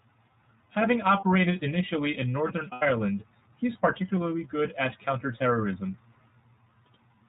Having operated initially in Northern Ireland, he's particularly good at counter-terrorism.